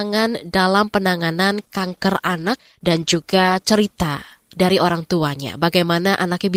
dalam penanganan kanker anak dan juga cerita dari orang tuanya, bagaimana anaknya